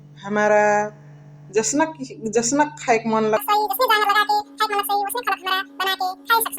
हमरा जसनक जसनक खाएके मन लगसाइ जसने जागर लगाके खाएके मन लगसाइ । ओसने खलक हमरा बनाके खाए सकसाहु